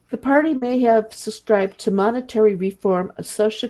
The party may have subscribed to monetary reform of social